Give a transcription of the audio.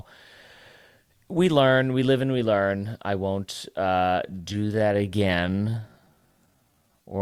we learn, we live and we learn. I won't uh, do that again